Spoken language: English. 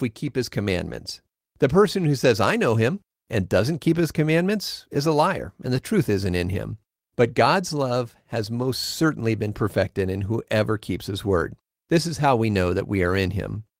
we keep his commandments. The person who says, I know him, and doesn't keep his commandments is a liar, and the truth isn't in him. But God's love has most certainly been perfected in whoever keeps his word. This is how we know that we are in him.